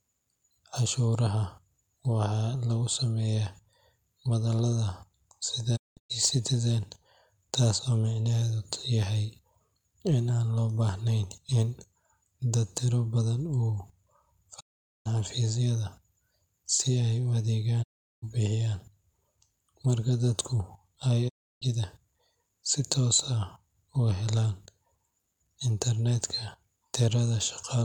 cashuuraha waxaa lagu sameeyaa madalaha sida eCitizen taas oo micnaheedu yahay in aan loo baahnayn in dad tiro badan u xafiisyada si ay adeegyo bixiyaan. Marka dadku ay adeegyada si toos ah uga helaan internet-ka, tirada shaqaalaha